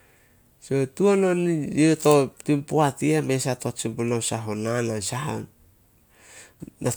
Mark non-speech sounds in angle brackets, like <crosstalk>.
So tuan on <unintelligible> tin poat i eh, mei a tot sai puna sah o naan. <unintelligible> Na